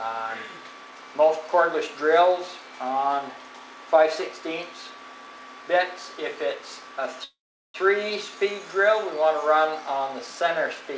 Um, most cordless drills on 5 16 bits, if it's a 3 speed drill, we want to run on the center speed.